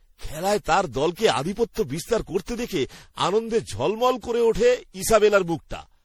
খেলায় তাঁর দলকে আধিপত্য বিস্তার করতে দেখে, আনন্দে ঝলমল করে ওঠে ইসাবেলার মুখটা।